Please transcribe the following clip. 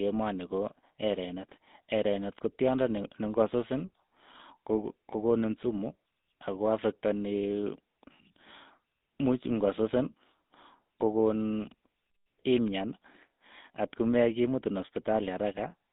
emoni ko erenet, erenet ko tyondo ne ne ng'osusin ko- kokoniin sumu ako affektanii much ng'o susin kokoon imyan atkomekimutin ospitali araka,